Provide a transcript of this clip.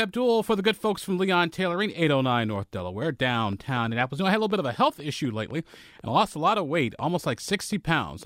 Abdul for the good folks from Leon Tailoring, 809 North Delaware, downtown Indianapolis. You know, I had a little bit of a health issue lately and lost a lot of weight, almost like 60 pounds.